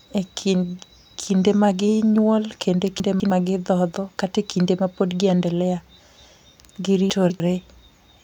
E kind, kinde ma ginyuol, kata e kinde ma gidhodho, katae e kinde ma pod gi endelea gi ritore,